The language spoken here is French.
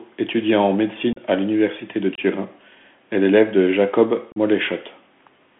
étudiant en médecine à l'Université de Turin, est l'élève de Jacob Moleschott.